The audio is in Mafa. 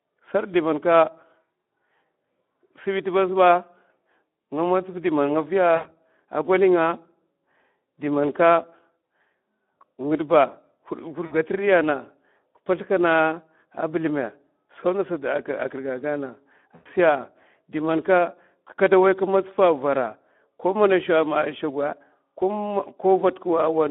sartɗ man sibiti ba azɓay nga matsaf dɗma man nga viya a gwalinga, n'gièè ba huèga a tirèiya ana. kɗ pazlkana bilimè sau ngasa da aka gayna asiya diman kada wayka matsafa avara ko man ko mana a shogwa ko man